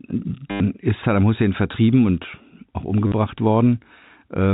Dann ist Saddam Hussein vertrieben und auch umgebracht worden.